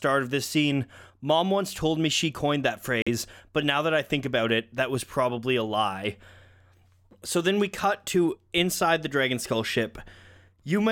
start of this scene. Mom once told me she coined that phrase, but now that I think about it, that was probably a lie. So then we cut to inside the Dragon Skull ship. Yuma